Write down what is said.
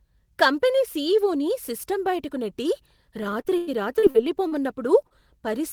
company సీఈవోని system బయటకు నెట్టి, రాత్రికి రాత్రి వెళ్ళిపొమ్మన్నప్పుడు